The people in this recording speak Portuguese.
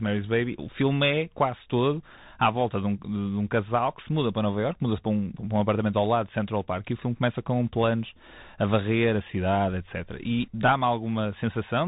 Rosemary's Baby, o filme é quase todo à volta de um, de um casal que se muda para Nova York, muda-se para, um, para um, apartamento ao lado de Central Park e o filme começa com planos a varrer a cidade, etc. E dá-me alguma sensação